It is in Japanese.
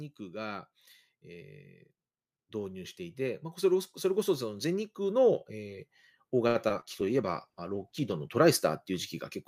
日空が、えー、導入していて、まあ、それこそその全日空の、えー、大型機といえば、まあ、ロッキードのトライスターっていう時期が結構あったんで